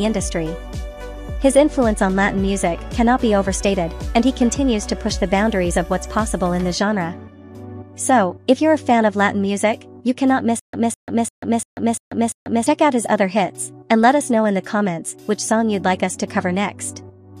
industry. His influence on Latin music cannot be overstated, and he continues to push the boundaries of what's possible in the genre. So, if you're a fan of Latin music, you cannot miss Check out his other hits, and let us know in the comments which song you'd like us to cover next.